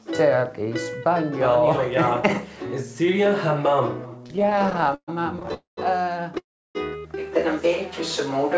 Turkish banjo. ja. Syrië hammam. Ja, hammam. Uh, ik ben een beetje zijn moeder